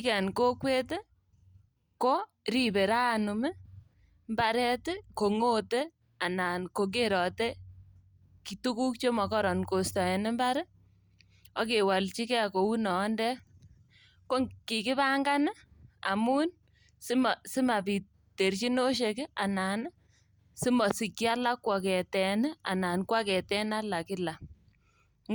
en kokwet koribe raa anum ii mbaret kong'ote anan kokerote tuguk chemokoron en mbar ii ak kewoljigei kou nonitet. Kokikipangan ii amun simapit terchinosiek anan ii simosikyi alak kwageten anan kwageten alak kila.